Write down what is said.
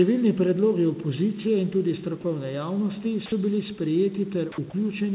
Številni predlogi opozicije in tudi strokovne javnosti so bili sprejeti ter vključeni